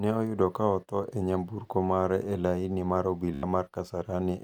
ne oyudo ka otho e nyamburko mare e laini mar obila mar Kasarani